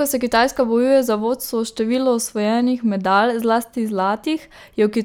ko se Kitajska bojuje za vodstvo v številu osvojenih medalj, zlasti zlatih, je v